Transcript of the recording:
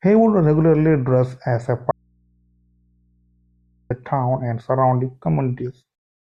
He would regularly dress as a the town and surrounding communities.